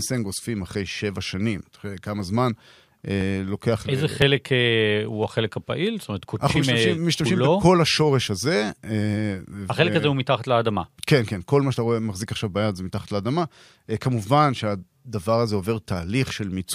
ג'ינסנג אוספים אחרי שבע שנים, אחרי כמה זמן אה, לוקח... איזה ל... חלק אה, הוא החלק הפעיל? זאת אומרת, קודשים כולו? אנחנו משתמשים, אה, משתמשים כולו. לא? בכל השורש הזה. החלק ו... הזה הוא מתחת לאדמה. כן, כן, כל מה שאתה רואה מחזיק עכשיו ביד זה מתחת לאדמה. כמובן שהדבר הזה עובר תהליך של מיצוי,